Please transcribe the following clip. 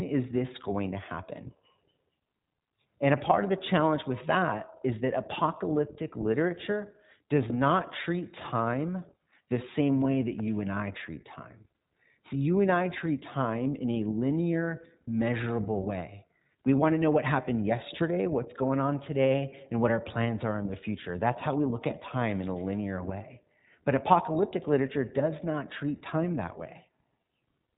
is this going to happen? And a part of the challenge with that is that apocalyptic literature does not treat time the same way that you and I treat time. So, you and I treat time in a linear, measurable way. We want to know what happened yesterday, what's going on today, and what our plans are in the future. That's how we look at time in a linear way. But apocalyptic literature does not treat time that way.